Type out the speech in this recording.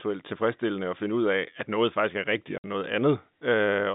tilfredsstillende at finde ud af, at noget faktisk er rigtigt noget andet. Øh,